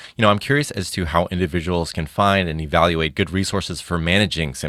You know, I'm curious as to how individuals can find and evaluate good resources for managing